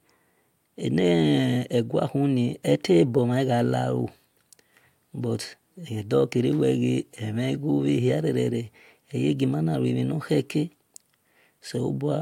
ene gua khu ni eta ebo mhan gha luo but mel dolkere wel ghe emhan gho bhe hia eyegima na lue mhi nor mhan kheke oselobua